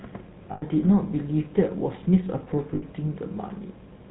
I did not believe that was misappropriating the money